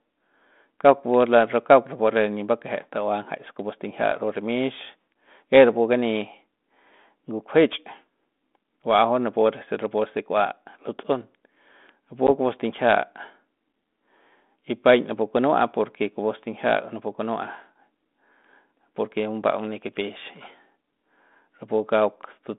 kauk rapu ra kauk rapu re nip mbakejet taua ngajaik se kupu stinjia rapu rimix e rapu kani ngukjuex mbaꞌajau napuse rapuse kua lutsꞌun kupu napu stinjia y paiñ napu kunuaꞌa porke kupu stinjia porke bumbaꞌaung ne kipix napu kauk